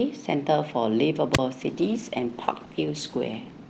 Centre for Liveable Cities and Parkview Square